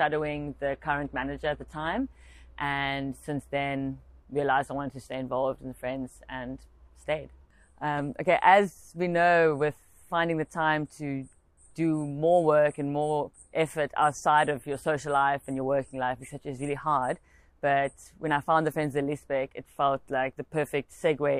shadowing the current manager at the time and since then realized I wanted to stay involved in the Friends and stayed. Um, okay, as we know with finding the time to do more work and more effort outside of your social life and your working life, etc., is really hard. But when I found the Friends at Liesbeek, it felt like the perfect segue